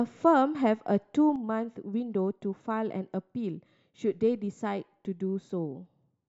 firm have a two month window to file an appeal should they decide to do so